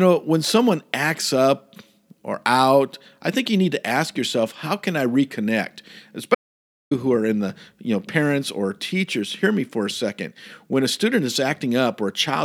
know when someone acts up or out i think you need to ask yourself how can i reconnect especially you who are in the you know parents or teachers hear me for a second when a student is acting up or a child